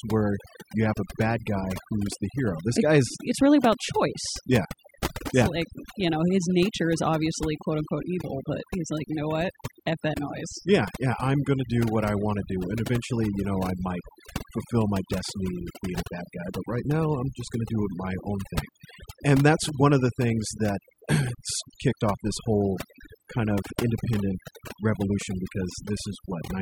where you have a bad guy who's the hero this it, guy is it's really about choice yeah it's yeah. like you know his nature is obviously quote unquote evil but he's like you know what F that noise. Yeah, yeah. I'm going to do what I want to do. And eventually, you know, I might fulfill my destiny of being a bad guy. But right now, I'm just going to do my own thing. And that's one of the things that kicked off this whole kind of independent revolution because this is what,